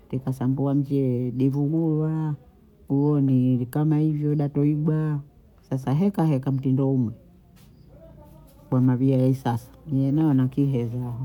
likasambua mvyee divugulwa huoni vikama hivyo datoibwa, sasa heka heka umwe wamwavyee nienayo ana kiheya